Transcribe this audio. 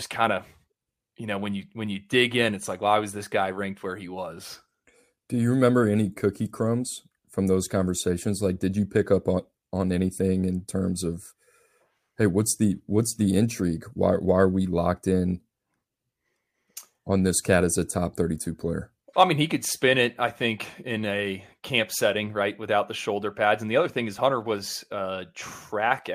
kind of you know when you when you dig in it's like why was this guy ranked where he was do you remember any cookie crumbs from those conversations like did you pick up on on anything in terms of hey what's the what's the intrigue why why are we locked in on this cat as a top 32 player. I mean, he could spin it, I think, in a camp setting, right, without the shoulder pads. And the other thing is, Hunter was a track